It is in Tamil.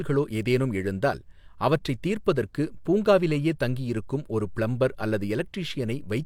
ஏதேனும் எழுந்தால் அவற்றைத் தீர்ப்பதற்குப் பூங்காவிலேயே தங்கியிருக்கும் ஒரு பிளம்பர் அல்லது எலக்டிரீஷியனை